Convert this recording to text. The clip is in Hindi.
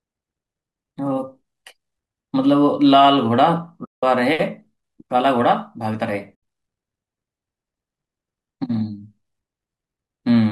तो मतलब वो लाल घोड़ा रुका रहे काला घोड़ा भागता रहे हम्म